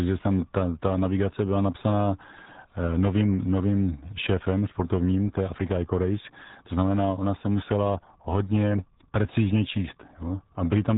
protože jsem, ta, ta navigace byla napsaná eh, novým, novým šéfem sportovním, to je Africa Eco Race. To znamená, ona se musela hodně precizně číst. Jo? A byly tam